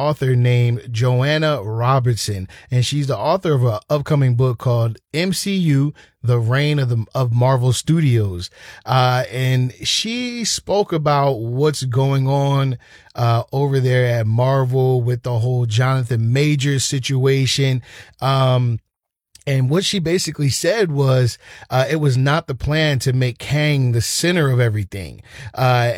author named Joanna Robinson, and she's the author of an upcoming book called MCU: The Reign of the of Marvel Studios, uh, and she spoke about what's going on uh, over there at Marvel with the whole Jonathan Majors situation. Um, and what she basically said was, uh, it was not the plan to make Kang the center of everything. Uh,